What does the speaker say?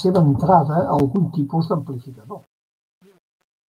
seva entrada algun tipus d'amplificador, filtre o